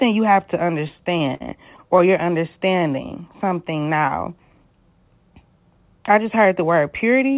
you have to understand, or you're understanding something now. I just heard the word purity,